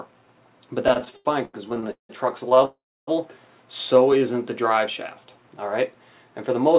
But that's fine because when the truck's level, so isn't the drive shaft. All right. And for the most